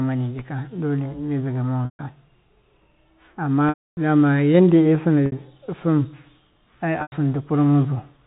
zamani jika ɗottin mi dzɨgama wanka ama dama yanda e sɨnau sɨn ai asɨn ndɨ kurɨma zu